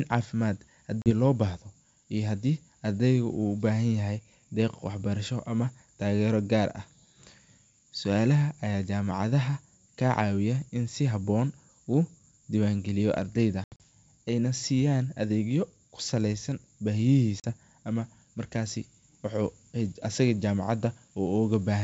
caafimad hadii loo bahdo iyo hadii u ardeyga ubahan yahay deq wax barasho ama taagero gaar ah, sualaha aya jamacadaha kaa caawiya in si haboon u diwan geliyo ardeyda en siyaan adeegyo kusaleysan bahiyihisa ama markaasi jamacada u asaga oga bahan